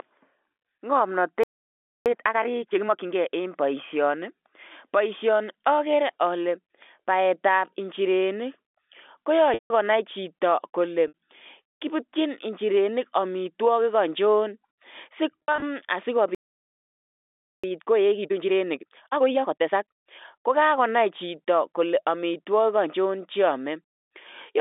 Ngomnotet ak karik chekimokchingee en boision, boisioni okere ole baetab inchirenik koyoche konai chito kole kibutchin inchirenik omitwogik ochon sikuam asikobit koekitun inchirenik ak koiyo kotesak kokakonai chito kole omitwogik ochon cheome,